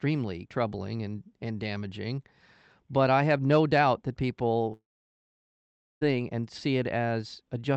extremely troubling and, and damaging. But I have no doubt that people thing and see it as a